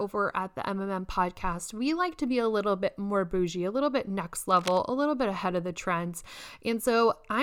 over at the MMM podcast, we like to be a little bit more bougie, a little bit next level, a little bit ahead of the trends. And so I'm